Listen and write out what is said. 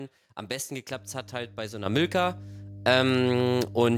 Am besten geklappt hat halt bei so einer Milka. Ähm, und